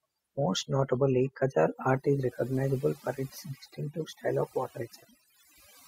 Most notably, Qajar art is recognizable for its distinctive style of portraiture.